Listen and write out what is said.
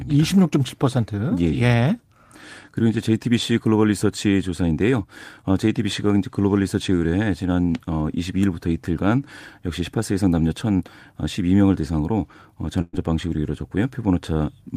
26.7%? 예. 예. 예. 그리고 이제 JTBC 글로벌 리서치 조사인데요. 어, JTBC가 이제 글로벌 리서치 의뢰 지난 어, 22일부터 이틀간 역시 18세 이상 남녀 1,012명을 어, 대상으로 어, 전화 면접 방식으로 이루어졌고요. 표본오차